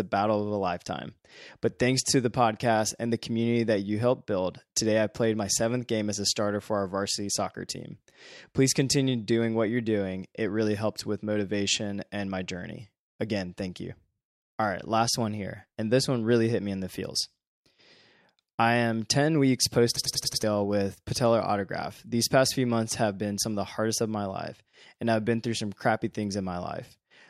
battle of a lifetime. But thanks to the podcast and the community that you helped build, today I played my seventh game as a starter for our varsity soccer team. Please continue doing what you're doing. It really helped with motivation and my journey. Again, thank you. All right, last one here. And this one really hit me in the feels. I am 10 weeks post ACL with patellar autograft. These past few months have been some of the hardest of my life, and I've been through some crappy things in my life.